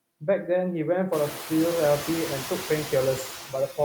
back then he went for a physiotherapy and took painkillers but the